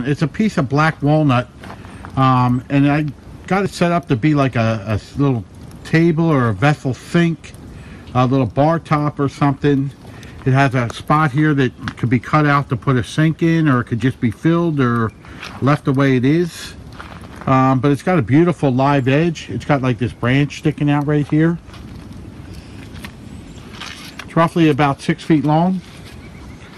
It's a piece of black walnut. Um, and I got it set up to be like a, a little table or a vessel sink. A little bar top or something. It has a spot here that could be cut out to put a sink in or it could just be filled or left the way it is. Um, but it's got a beautiful live edge. It's got like this branch sticking out right here. It's roughly about six feet long.